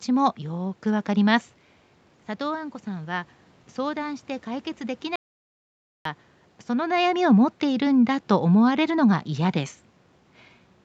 ちもよくわかります佐藤あんこさんは相談して解決できなばその悩みを持っているんだと思われるのが嫌です